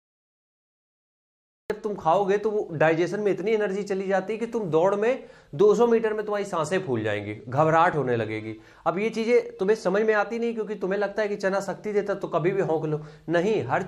जब तुम खाओगे तो वो डाइजेशन में इतनी एनर्जी चली जाती है कि तुम दौड़ में दो मीटर में तुम्हारी सांसें फूल जाएंगी घबराहट होने लगेगी अब ये चीज़ें तुम्हें समझ में आती नहीं क्योंकि तुम्हें लगता है कि चना शक्ति देता तो कभी भी होंक लो नहीं हर